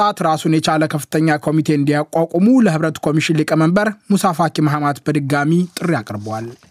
ራሱን የቻለ ከፍተኛ ኮሚቴ እንዲያቋቁሙ ለህብረት ኮሚሽን ሊቀመንበር ሙሳ ፋኪ በድጋሚ ጥሪ አቅርበዋል።